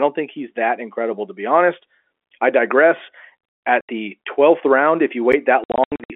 don't think he's that incredible, to be honest. I digress. At the 12th round, if you wait that long, the